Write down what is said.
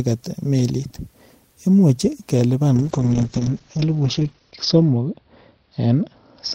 keget melit, imuche kelipan kongeten elipushek somok ii en